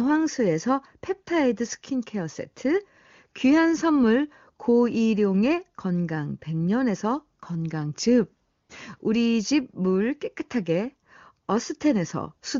자황수에서 펩타이드 스킨케어 세트, 귀한 선물 고일용의 건강 100년에서 건강즙, 우리 집 물 깨끗하게 어스텐에서